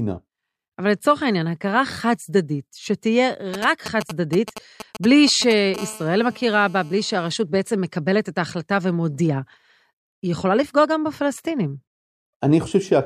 אבל לצורך העניין, הכרה חד-צדדית, שתהיה רק חד-צדדית, בלי שישראל מכירה בה, בלי שהרשות בעצם מקבלת את ההחלטה ומודיעה, היא יכולה לפגוע גם בפלסטינים. אני חושב שהכרה